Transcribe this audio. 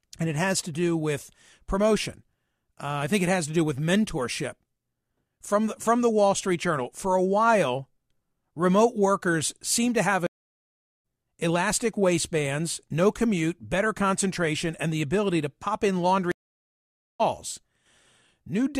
and it has to do with promotion. Uh, I think it has to do with mentorship. From the, from the Wall Street Journal, for a while, remote workers seem to have it elastic waistbands, no commute, better concentration, and the ability to pop in laundry calls. New